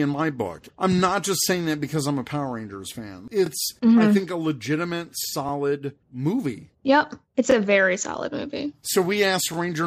in my book. I'm not just saying that because I'm a Power Rangers fan. It's, mm-hmm. I think, a legitimate, solid movie. Yep. It's a very solid movie. So we asked Ranger